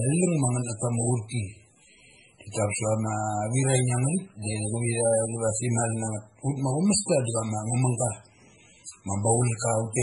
the lung ma ngatha ma kama aurki. Ti tap sa chama viraing ana thik de civi tha luva simal nangeth. Ut ma aumasta da chama nge munge ga ma bauka